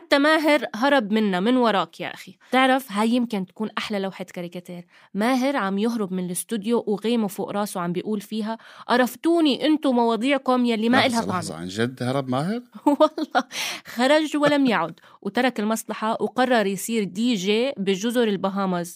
ماهر هرب منا من وراك يا اخي تعرف هاي يمكن تكون احلى لوحه كاريكاتير ماهر عم يهرب من الاستوديو وغيمه فوق راسه عم بيقول فيها قرفتوني انتم مواضيعكم يلي ما إلها طعم عن جد هرب ماهر؟ والله خرج ولم يعد وترك المصلحة وقرر يصير دي جي بجزر البهامز